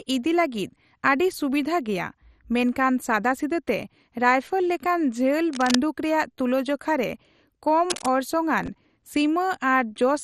ᱤᱫᱤ ᱞᱟᱹᱜᱤᱫ ᱟᱹᱰᱤ ᱥᱩᱵᱤᱫᱷᱟ ᱜᱮᱭᱟ, ᱢᱮᱱᱠᱷᱟᱱ ᱥᱟᱫᱟᱥᱤᱫᱟᱹ ᱛᱮ ᱨᱟᱭᱯᱷᱚᱞ ᱞᱮᱠᱟᱱ ᱡᱷᱟᱹᱞ ᱵᱟᱹᱫᱩᱠ ᱨᱮᱭᱟᱜ ᱛᱩᱞᱟᱹᱡᱚᱠᱷᱟ ᱨᱮ ᱠᱚᱢ ᱚᱨᱥᱚᱝᱟᱱ ᱥᱤᱢᱟᱹ ᱟᱨ ᱡᱚᱥ